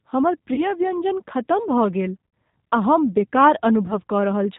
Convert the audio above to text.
हमर प्रिय व्यंजन खतम भऽ गेल आ हम बेकार अनुभव कऽ रहल